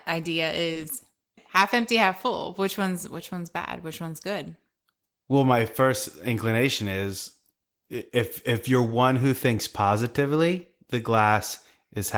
idea is half empty, half full. Which one's which one's bad? Which one's good? Well, my first inclination is if if you're one who thinks positively, the glass is